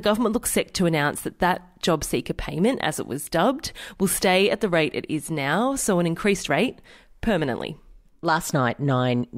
government looks set to announce that that JobSeeker payment, as it was dubbed, will stay at the rate it is now, so an increased rate permanently last night, Nine